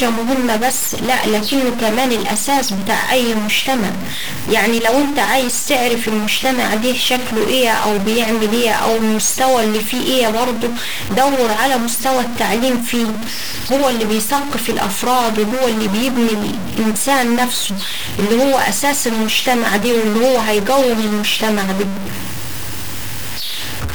مهمة بس، لأ لكنه كمان الأساس بتاع أي مجتمع يعني لو إنت عايز تعرف المجتمع ده شكله إيه أو بيعمل إيأو المستوى اللي فيه إيه برده، دور على مستوى التعليم فيه، هو اللي بيثقف الأفراد وهو اللي بيبني الإنسان نفسه اللي هوه أساس المجتمع ده واللي هوه هيقوم المتجمع ده.